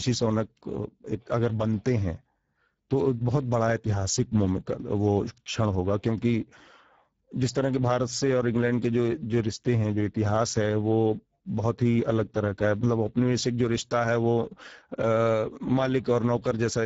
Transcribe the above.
ऋषि सोनक एक अगर बनते हैं तो एक बहुत बड़ा ऐतिहासिक मोमिक वो क्षण होगा क्योंकि जिस तरह के भारत से और इंग्लैंड के जो जो रिश्ते हैं जो इतिहास है वो बहुत ही अलग तरह का है मतलब औपनिवेशिक जो रिश्ता है वो आ, मालिक और नौकर जैसा